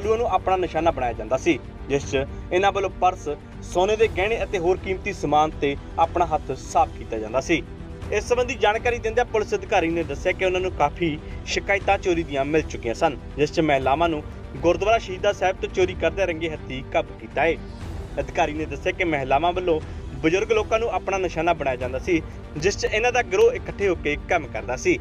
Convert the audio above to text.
ਨੂੰ ਆਪਣਾ ਨਿਸ਼ਾਨਾ ਬਣਾਇਆ ਜਾਂਦਾ ਸੀ ਜਿਸ 'ਚ ਇਹਨਾਂ ਵੱਲੋਂ ਪਰਸ ਸੋਨੇ ਦੇ ਗਹਿਣੇ ਅਤੇ ਹੋਰ ਕੀਮਤੀ ਸਮਾਨ ਤੇ ਆਪਣਾ ਹੱਥ ਸਾਫ਼ ਕੀਤਾ ਜਾਂਦਾ ਸੀ ਇਸ ਸੰਬੰਧੀ ਜਾਣਕਾਰੀ ਦਿੰਦਿਆਂ ਪੁਲਿਸ ਅਧਿਕਾਰੀ ਨੇ ਦੱਸਿਆ ਕਿ ਉਹਨਾਂ ਨੂੰ ਕਾਫੀ ਸ਼ਿਕਾਇਤਾਂ ਚੋਰੀ ਦੀਆਂ ਮਿਲ ਚੁੱਕੀਆਂ ਸਨ ਜਿਸ 'ਚ ਮਹਿਲਾਵਾਂ ਨੂੰ ਗੁਰਦੁਆਰਾ ਸ਼ਹੀਦਾ ਸਾਹਿਬ ਤੋਂ ਚੋਰੀ ਕਰਦੇ ਰੰਗੇ ਹੱਥੀ ਕਾਬੂ ਕੀਤਾ ਹੈ ਅਧਿਕਾਰੀ ਨੇ ਦੱਸਿਆ ਕਿ ਮਹਿਲਾਵਾਂ ਵੱਲੋਂ ਬਜ਼ੁਰਗ ਲੋਕਾਂ ਨੂੰ ਆਪਣਾ ਨਿਸ਼ਾਨਾ ਬਣਾਇਆ ਜਾਂਦਾ ਸੀ ਜਿਸ 'ਚ ਇਹਨਾਂ ਦਾ ਗਰੋਹ ਇਕੱਠੇ ਹੋ ਕੇ ਕੰਮ ਕਰਦਾ ਸੀ